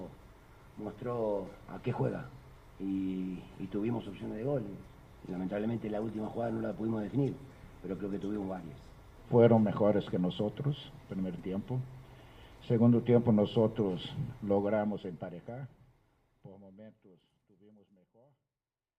mostró a qué juega y tuvimos opciones de gol. Lamentablemente la última jugada no la pudimos definir, pero creo que tuvimos varias fueron mejores que nosotros, primer tiempo. Segundo tiempo nosotros logramos emparejar, por momentos tuvimos mejor.